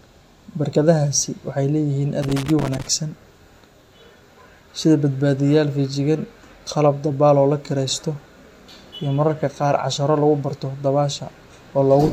Barakadahasi waxay leyahin adegyo wanagsan sida badbaadiya feejigan qalab dabal o lakireysto i mararka qaar casharo lagubarto dabaasha o logu